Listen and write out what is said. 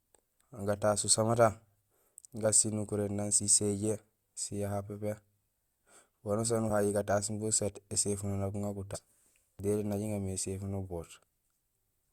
gataas usamata, gataas sinukuréén: siséjee, siyaha pépé, wanusaan waan uhajoyé gataas éséfuno nak guŋa gutaas. Déré nak jiŋamé éséfuno boot.